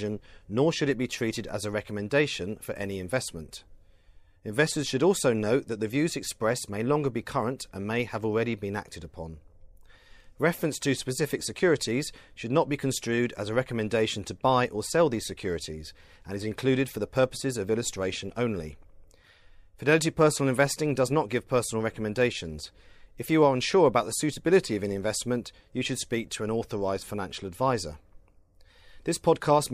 nor should it be treated as a recommendation for any investment. Investors should also note that the views expressed may longer be current and may have already been acted upon. Reference to specific securities should not be construed as a recommendation to buy or sell these securities and is included for the purposes of illustration only. Fidelity Personal Investing does not give personal recommendations. If you are unsure about the suitability of an investment, you should speak to an authorised financial advisor. This podcast